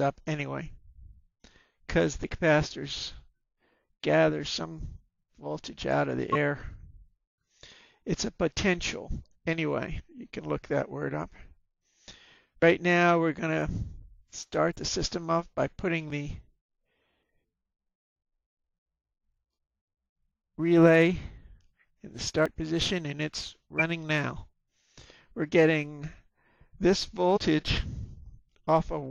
up anyway because the capacitors gather some voltage out of the air. It's a potential anyway. You can look that word up. Right now we're going to start the system off by putting the relay in the start position and it's running now. We're getting this voltage off a